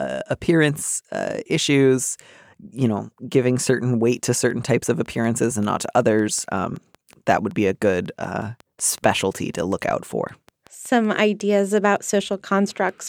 appearance uh, issues, you know, giving certain weight to certain types of appearances and not to others. Um, that would be a good uh, specialty to look out for. Some ideas about social constructs